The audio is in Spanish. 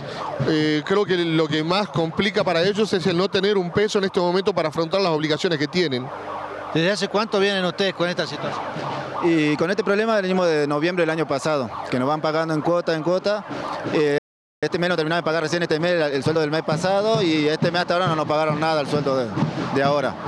Eh, creo que lo que más complica para ellos es el no tener un peso en este momento para afrontar las obligaciones que tienen. ¿Desde hace cuánto vienen ustedes con esta situación? Y con este problema venimos de noviembre del año pasado, que nos van pagando en cuota, en cuota. Eh, este mes no terminaron de pagar recién este mes, el, sueldo del mes pasado, y este mes hasta ahora no nos pagaron nada el sueldo de ahora.